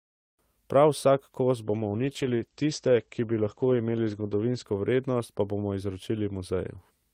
Prav vsak kos bomo uničili, tiste, ki bi lahko imeli zgodovinsko vrednost, pa bomo izročili muzeju.